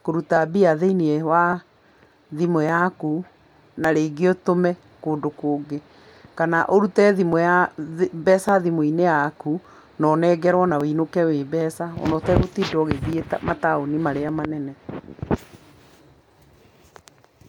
kũruta mbia thĩiniĩ wa thimũ yakũ na rĩngĩ ũtũme kũndũ kũngĩ, kana ũrũte thimũ ya mbeca thimũ-inĩ yakũ na ũnengerwo na wũinũke wĩ mbeca ona ũtagũtinda ũgĩthie matũni marĩa manene.